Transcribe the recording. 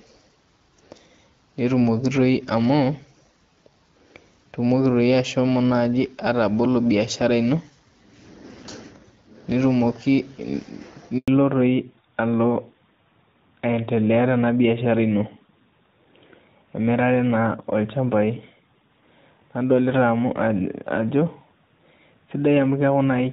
Netumoki doi amu, itumoki naaji ashomo atabolo biashara ino, nilo doi aendelea tena biashara ino emirare naa olchampai. Nadolita ajo, sidai naaji amu keeku